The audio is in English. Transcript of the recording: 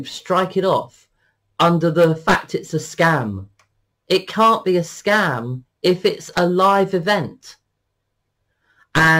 strike it off under the fact it's a scam? It can't be a scam if it's a live event. And